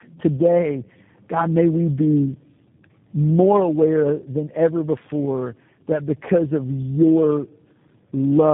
Today, God, may we be more aware than ever before that because of your love